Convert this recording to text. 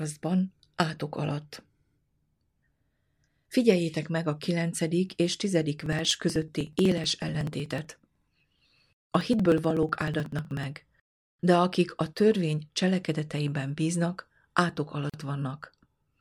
kontrasztban átok alatt. Figyeljétek meg a kilencedik és tizedik vers közötti éles ellentétet. A hitből valók áldatnak meg, de akik a törvény cselekedeteiben bíznak, átok alatt vannak.